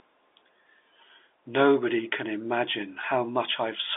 Nobody can imagine how much I've